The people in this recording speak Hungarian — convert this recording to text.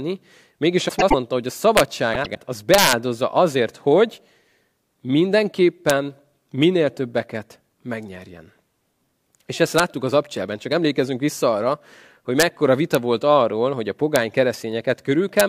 mégis azt mondta, hogy a szabadságát az beáldozza azért, hogy mindenképpen minél többeket megnyerjen. És ezt láttuk az abcselben, csak emlékezünk vissza arra, hogy mekkora vita volt arról, hogy a pogány keresztényeket körül kell